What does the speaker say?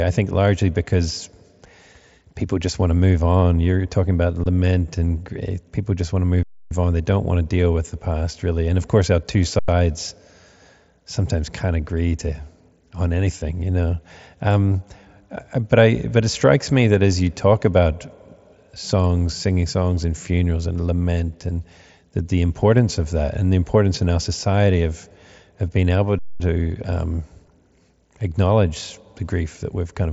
I think largely because people just want to move on. You're talking about lament, and eh, people just want to move on. They don't want to deal with the past, really. And of course, our two sides sometimes can't agree to on anything, you know. Um, uh, but I, but it strikes me that as you talk about songs, singing songs in funerals and lament, and the, the importance of that, and the importance in our society of have been able to um, acknowledge the grief that we've kind of